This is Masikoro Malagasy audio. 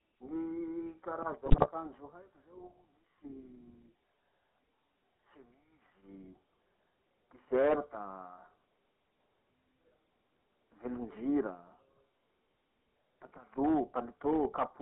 Gny karazan'akanjo haiko zao, misy: semizy, t-shirt, velondrira, pataloha, palito,